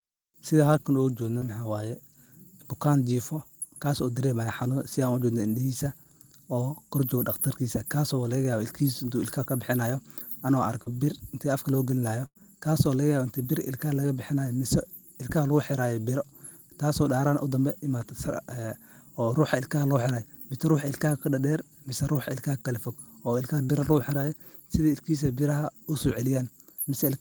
Sidha aan halkan ooga jeedno waxaa waye bukaan jiifo kaas oo dareemayo xanuun sidhaan dareemayo indihiisa oo kor joogo daqtarkiisa kaas oo laga yaabo in ilkaha kabixinaayo ilkihiisa anoo arko bir inta afka loo galinaayo kaas oo laga yaabo in ilkaha laga bixinaayo mise ilkaha laga bixinaayo taas oo beryahan danbe oo ruuxa ilkaha loo xiraayo mise ruuxa ilkaha kadadeer mise ruuxa ilkaha kakala fog oo ilkaha bir lugu xiraayo sidhi ilkihiisa biraha usoo celiyaan mise ilkaha